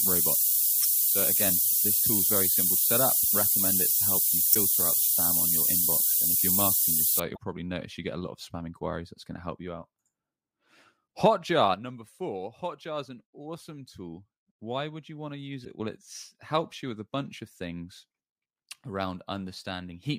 robots. So again, this tool is very simple to set up. Recommend it to help you filter out spam on your inbox. And if you're marketing your site, you'll probably notice you get a lot of spam inquiries. That's going to help you out. Hotjar number four. Hotjar is an awesome tool. Why would you want to use it? Well, it helps you with a bunch of things around understanding heat